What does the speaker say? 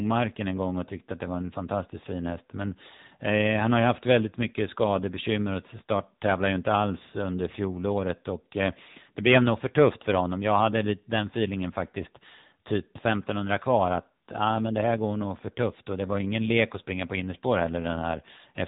Momarken en gång och tyckte att det var en fantastiskt fin häst. Men eh, han har ju haft väldigt mycket skadebekymmer och starttävlar ju inte alls under fjolåret och eh, det blev nog för tufft för honom. Jag hade lite den feelingen faktiskt, typ 1500 kvar, att ah, men det här går nog för tufft och det var ingen lek att springa på innerspår heller den här